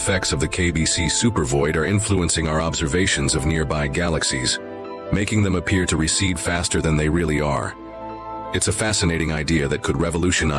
effects of the KBC supervoid are influencing our observations of nearby galaxies, making them appear to recede faster than they really are? It's a fascinating idea that could revolutionize